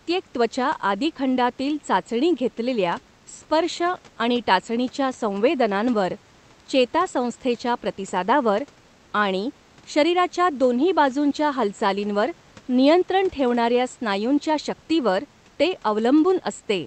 त्वचा आदिखंडातील चाचणी घेतलेल्या स्पर्श आणि टाचणीच्या संवेदनांवर, चेतासंस्थेच्या प्रतिसादावर आणि शरीराच्या दोन्ही बाजूंच्या हालचालींवर नियंत्रण ठेवणाऱ्या स्नायूंच्या शक्तीवर ते अवलंबून असते.